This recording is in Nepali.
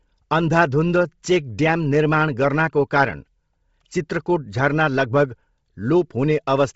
अन्धाधुन्ध चेक ड्याम निर्माण गर्नाको कारण चित्रकोट झरना लगभग लोप हुने